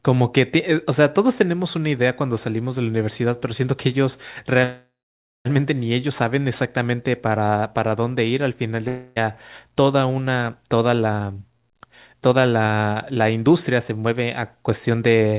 como que, ti- eh, o sea, todos tenemos una idea cuando salimos de la universidad, pero siento que ellos realmente ni ellos saben exactamente para, para dónde ir al final día. Toda una, toda la toda la, la industria se mueve a cuestión de